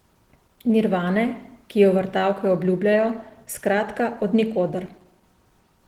Nirvane, ki jo vrtavke obljubljajo, skratka od nikoder.